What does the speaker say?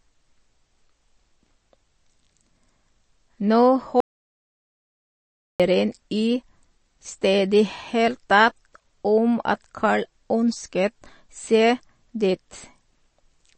- Nå holdt partilederen i stedet helt tett om at Carl ønsket seg dit.